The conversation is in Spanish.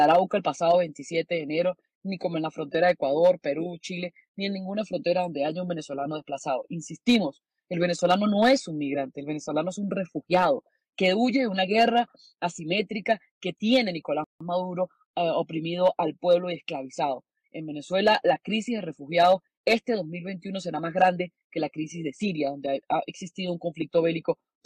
la Arauca el pasado 27 de enero, ni como en la frontera de Ecuador, Perú, Chile, ni en ninguna frontera donde haya un venezolano desplazado. Insistimos el venezolano no es un migrante, el venezolano es un refugiado que huye de una guerra asimétrica que tiene Nicolás Maduro eh, oprimido al pueblo y esclavizado. En Venezuela, la crisis de refugiados este 2021 será más grande que la crisis de Siria, donde ha existido un conflicto bélico